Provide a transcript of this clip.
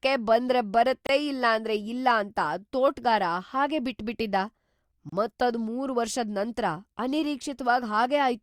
ಬಂದ್ರೆ ಬರುತ್ತೆ ಇಲ್ಲಾಂದ್ರೆ ಇಲ್ಲ ಅಂತ ತೋಟಗಾರ ಹಾಗೆ ಬಿಟ್ ಬಿಟ್ಟಿದ್ದ, ಮತ್ ಅದ್ ಮೂರು ವರ್ಷದ್ ನಂತ್ರ ಅನಿರೀಕ್ಷಿತವಾಗ್ ಹಾಗೆ ಆಯ್ತು.